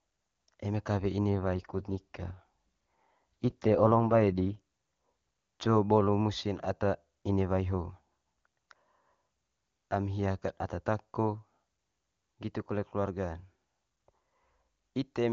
eme kawe inewai kut nika ite olong bae di co bolo musi'n ata inewai ho am hia ket ata tako nggitu kole keluarga'n. Ite eme